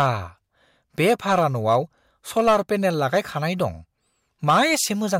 बे भारा न'आव स'लार पेनेल लागायखानाय दं! मा एसे मोजां